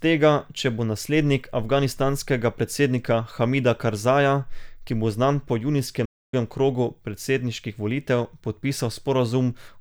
tega, če bo naslednik afganistanskega predsednika Hamida Karzaja, ki bo znan po junijskem drugem krogu predsedniških volitev, podpisal sporazum